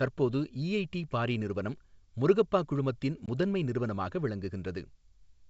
தற்போது EID Parry நிறுவனம் முருகப்பா குழுமத்தின் முதன்மை நிறுவனமாக விளங்குகின்றது.